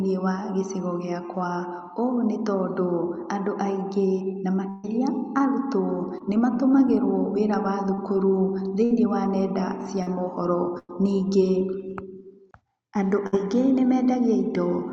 wa gĩcigo gĩakwa, ũũ nĩtondũ andũ aingĩ namakĩria arũtwo nĩmatũmagĩrwo wĩra wa thũkũrũ thĩiniĩ wa nenda cia mohoro, ningĩ andũ aingĩ nĩmendagia indo